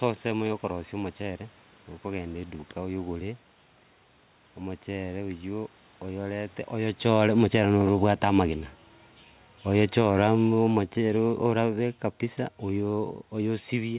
osemo ya okorosia omochere, gokogenda eduka oyogore, omochere oywo oyorete oyochore omochere nore obwate amagena. Oyochora ommmo omochere oyo orabe kabisa oyoooo oyosibie